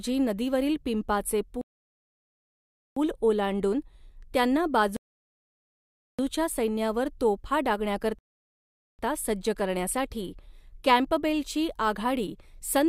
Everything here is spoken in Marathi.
नदीवरील पिंपाचे पूल ओलांडून, त्यांना बाजूच्या सैन्यावर तोफा डागण्याकरता सज्ज करण्यासाठी, कँपबेलची आघाडी संथ